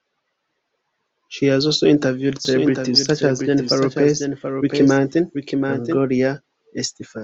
She has also interviewed celebrities such as Jennifer Lopez, Ricky Martin and Gloria Estefan.